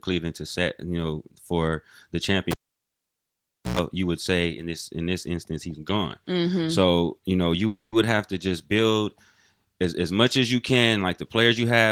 Cleveland to set you know for the championship you would say in this in this instance he's gone. Mm-hmm. So you know you would have to just build as as much as you can. Like the players you have,